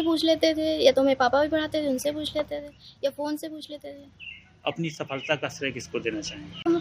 पूछ लेते थे या तो मेरे पापा भी पढ़ाते थे उनसे पूछ लेते थे या फ़ोन से पूछ लेते थे अपनी सफलता का श्रेय किसको देना चाहेंगे हम